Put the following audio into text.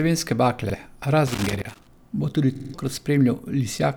slovenske bakle, Razingarja, bo tudi tokrat spremljal lisjak